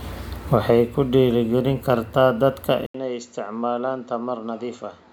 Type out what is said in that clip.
Waxay ku dhiirigelin kartaa dadka inay isticmaalaan tamar nadiif ah.